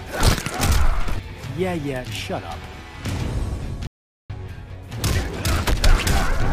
Yeah, yeah, shut up.